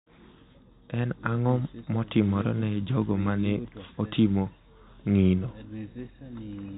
En ang’o motimore ne jogo ma ne otimo ngino?